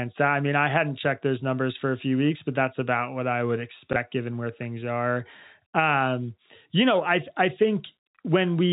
sense. I mean, I hadn't checked those numbers for a few weeks, but that's about what I would expect given where things are um, you know, I I think when